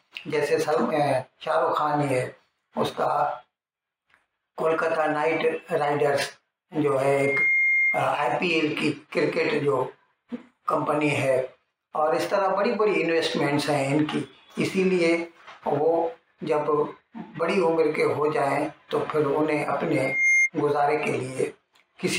जैसे शाहरुख खान ही है उसका कोलकाता नाइट राइडर्स जो है एक आईपीएल की क्रिकेट जो कंपनी है और इस तरह बड़ी बड़ी इन्वेस्टमेंट्स हैं इनकी इसीलिए वो जब बड़ी उम्र के हो जाएं तो फिर उन्हें अपने गुजारे के लिए किसी